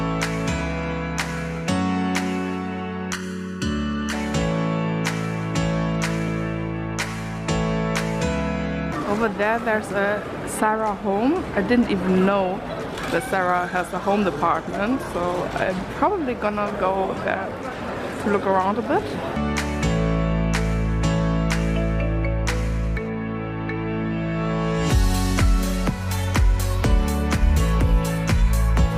over there there's a Zara Home. I didn't even know that Sarah has a home department, so I'm probably gonna go there to look around a bit.